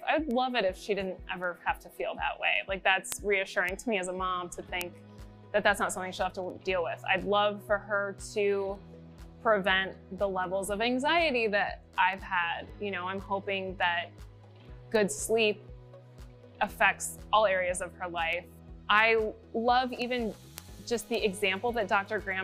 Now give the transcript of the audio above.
I would love it if she didn't ever have to feel that way. Like that's reassuring to me as a mom to think that that's not something she'll have to deal with. I'd love for her to prevent the levels of anxiety that I've had. You know, I'm hoping that good sleep affects all areas of her life. I love even just the example that Dr. Graham